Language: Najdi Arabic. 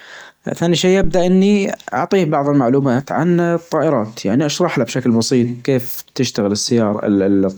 ثاني شي يبدأ اني اعطيه بعظ المعلومات عن الطائرات يعني اشرح له بشكل بسيط كيف تشتغل السيارة الطيارة